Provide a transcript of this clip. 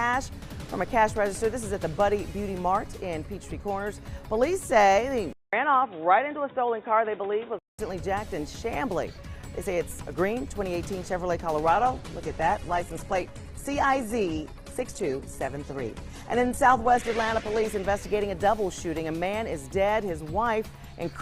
cash from a cash register. This is at the Buddy Beauty Mart in Peachtree Corners. Police say he ran off right into a stolen car they believe was recently jacked in Chamblee. They say it's a green 2018 Chevrolet Colorado. Look at that. License plate CIZ 6273. And in Southwest Atlanta, police investigating a double shooting. A man is dead, his wife in